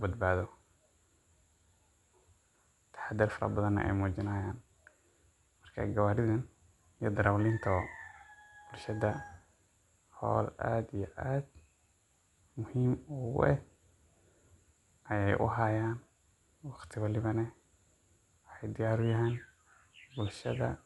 badbaadiyo. Taxaddar fara badan ayay muujinayaan marka. Darawalintan iyo gaadiidkuba hawl aad iyo aad muhiim u ah ayay u hayaan, waqti walbana waxa ay diyaar u yihiin bulshada